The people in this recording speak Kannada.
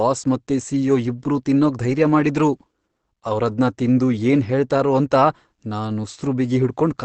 ಬಾಸ್ ಮತ್ತೆ ಸಿ.ಇ.ಒ. ಇಬ್ರೂ ತಿನ್ನೋಕ್ ಧೈರ್ಯ ಮಾಡಿದ್ರು, ಅವ್ರದ್ನ ತಿಂದು ಏನ್ ಹೇಳ್ತಾರೋ ಅಂತ ನಾನ್ ಉಸ್ರು ಬಿಗಿ ಹಿಡ್ಕೊಂಡ್